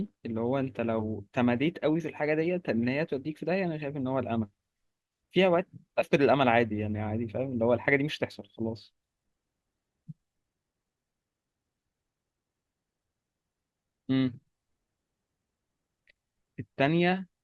اللي هو انت لو تماديت قوي في الحاجة ديت ان هي توديك في داهية انا شايف ان هو الامل في اوقات افقد الامل عادي يعني عادي فاهم اللي هو الحاجة دي مش هتحصل خلاص امم التانية